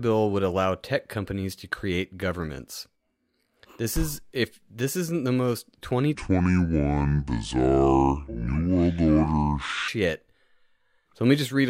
bill would allow tech companies to create governments. This is if this isn't the most 2021 bizarre Holy new world shit. order shit. So let me just read